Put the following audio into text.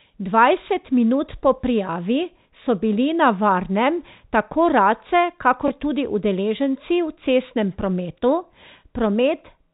Dvajset minut po prijavi so bili na varnem tako race, kakor tudi udeleženci v cestnem prometu, promet